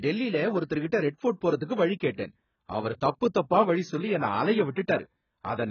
டெல்லில ஒருத்தர்கிட்ட Red Fort போறதுக்கு வழி கேட்டேன், அவர் தப்பு தப்பா வழிசொல்லி என்னை அலைய விட்டுட்டாரு, அத